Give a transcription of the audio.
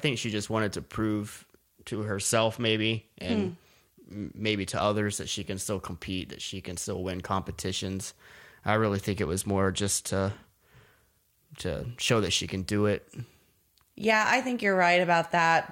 think she just wanted to prove to herself maybe and mm. maybe to others that she can still compete, that she can still win competitions. I really think it was more just to to show that she can do it. Yeah, I think you're right about that,